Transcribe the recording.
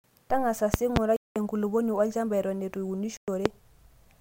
Tangasa sii ingurai enkulupuoni olchamba Eton itu unishore